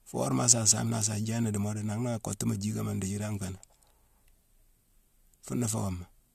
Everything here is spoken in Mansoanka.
Foo worama a sa saame ni a saa jééni di modo, nangh na akottu mu jickama ndijiranfé ni. Funa féé woma.